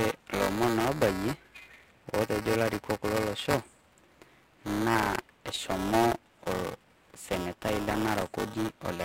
ilomon obayie, otejo ilarikok lo losho naa eshomo olsenetai le Narok oji